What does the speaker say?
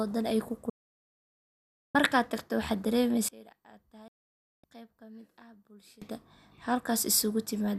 dhan ay ku Markaad tagto waxaad dareemaysaa in aad tahay qayb ka mid ah bulshada halkaas isugu timaadda